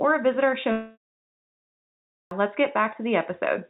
or visit our show let's get back to the episode.